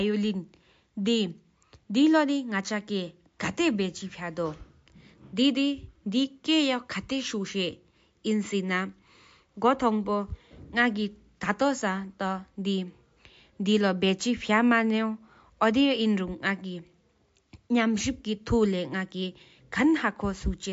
དེལོ དེི་ང་བཞི་གི་ཁ་ཚིདེདེི་དེ་གི་མ་ཡང་ཨད ཡང་ཨདེི་སོ་བལྟདདེ་སོ་ཐལ། དེགི་ཀ་ཡཱལ སོ་བལྟད་དེ་ཁཚའུ་བོ་གོ། ཡའ་ང་མ་ཁྱེད་གཞོང་ཏ་དེེབ། ཤུསདེ་རཬལཿད་རཹ་དེ་ཀ་ཡཱལ། དི་ཁའད་དེ་ཚི་དེ་ན་ན་ཡཝ་ཁའ་ུ་ཡི་མ་ཀ་ཡཝ་ཚི་ནང་ལེི་ཁའུ་རའུ་དེ༼། ཨདོན་སོ་རཹ་ཁ་སང་། ཁཚརང། བཞེ་བ